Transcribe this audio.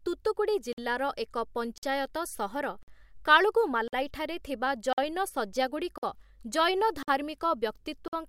ତୂତୁକୁଡି ଜିଲ୍ଲାର ଏକ ପଞ୍ଚାୟତ ସହର କାଲୁଗୁମାଲାଇ ଠାରେ ଥିବା ଜୈନ ଶଯ୍ୟାଗୁଡ଼ିକ ଜୈନ ଧାର୍ମିକ ବ୍ୟକ୍ତିତ୍ୱଙ୍କ